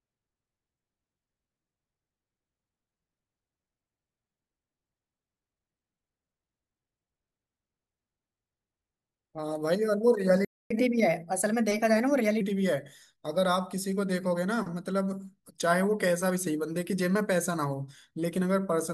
हाँ भाई और वो रियलिटी भी है असल में देखा जाए ना वो रियलिटी भी है अगर आप किसी को देखोगे ना मतलब चाहे वो कैसा भी सही बंदे की जेब में पैसा ना हो लेकिन अगर